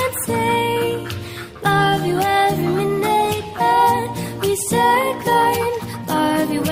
see